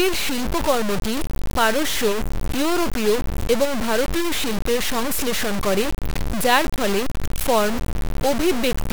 শিল্পকর্মটি পারস্য, ইউরোপীয় এবং ভারতীয় শিল্পের সংশ্লেষণ করে, যার ফলে ফর্ম, অভিব্যক্তি